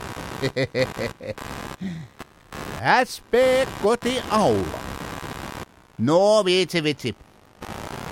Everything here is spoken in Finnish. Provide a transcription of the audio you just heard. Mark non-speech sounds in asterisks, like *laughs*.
SP *laughs* Kotiaula. No vitsi vitsi.